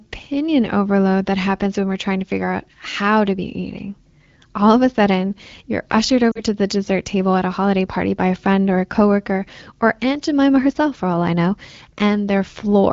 opinion overload that happens when we're trying to figure out how to be eating. All of a sudden, you're ushered over to the dessert table at a holiday party by a friend or a coworker or Aunt Jemima herself, for all I know, and they're floored,